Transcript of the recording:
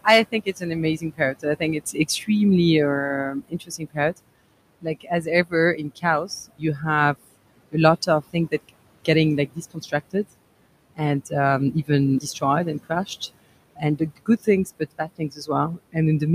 I think it's an amazing parrot. I think it's extremely uh, interesting parrot. Like as ever in chaos, you have a lot of things that getting like disconstructed and um, even destroyed and crushed, and the good things but bad things as well. And in the middle of